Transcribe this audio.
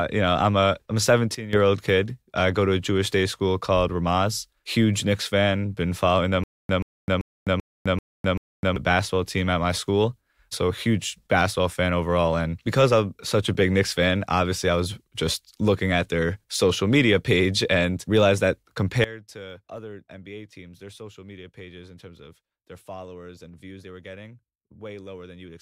you know, I'm a I'm a 17 year old kid. I go to a Jewish day school called Ramaz. Huge Knicks fan. Been following them basketball team at my school. So huge basketball fan overall. And because I'm such a big Knicks fan, obviously I was just looking at their social media page and realized that compared to other NBA teams, their social media pages in terms of their followers and views they were getting way lower than you would